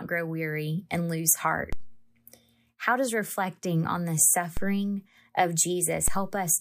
grow weary and lose heart." How does reflecting on the suffering of Jesus. Help us